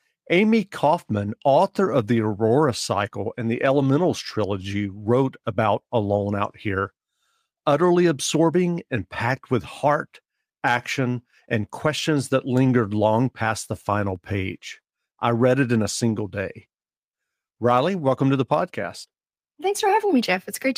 Amie Kaufman, author of the Aurora Cycle and the Elementals trilogy, wrote about Alone Out Here. Utterly absorbing and packed with heart, action, and questions that lingered long past the final page. I read it in a single day. Riley, welcome to the podcast. Thanks for having me, Jeff. It's great to